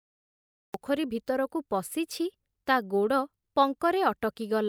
ପୋଖରୀ ଭିତରକୁ ପଶିଛି, ତା’ ଗୋଡ଼ ପଙ୍କରେ ଅଟକିଗଲା